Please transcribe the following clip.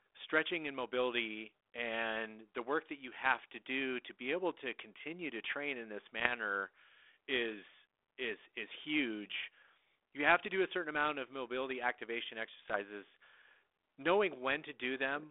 stretching and mobility and the work that you have to do to be able to continue to train in this manner is is is huge. You have to do a certain amount of mobility activation exercises knowing when to do them,